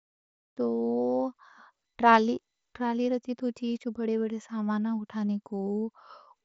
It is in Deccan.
بولے تو ٹرالی، ٹرالی رہتی تو ہی جو بڑے بڑے سامان اٹھانے کو۔